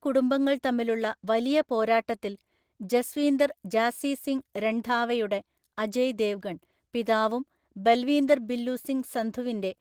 കുടുംബങ്ങൾ തമ്മിലുള്ള വലിയ പോരാട്ടത്തിൽ, ജസ്വീന്ദർ ജാസ്സി സിംഗ് രൺധാവയുടെ (അജയ് ദേവ്ഗൺ) പിതാവും ബൽവീന്ദർ ബില്ലു സിംഗ് സന്ധുവിന്റെ